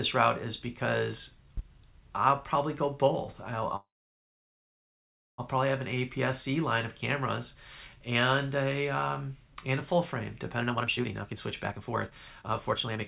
this route is because I'll probably go both. I'll, I'll probably have an APS-C line of cameras, and a um, and a full frame, depending on what I'm shooting. I can switch back and forth. Uh, fortunately, I make